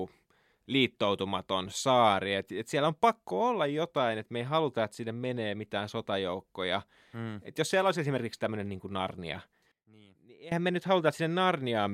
liittoutumaton saari. että et siellä on pakko olla jotain, että me ei haluta, että sinne menee mitään sotajoukkoja. Mm. Et jos siellä olisi esimerkiksi tämmöinen niin kuin Narnia, niin. niin eihän me nyt haluta, että sinne Narniaan